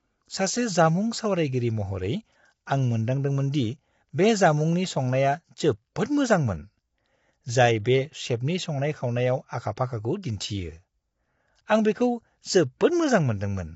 सासे जामुं सावरायगिरि महरै, आं मोनदांदोंमोन दि बे जामुंनि संनाया जोबोद मोजांमोन, जाय बे सेफनि संनाय-खावनायाव आखा-फाखाखौ दिन्थियो। आं बेखौ जोबोद मोजां मोन्दोंमोन।